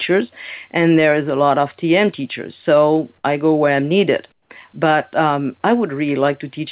teachers and there is a lot of TM teachers. So I go where I'm needed. But um, I would really like to teach